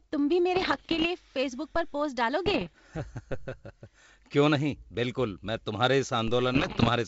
तुम भी मेरे हक के लिए फेसबुक पर पोस्ट डालोगे क्यों नहीं बिल्कुल मैं तुम्हारे इस आंदोलन में तुम्हारे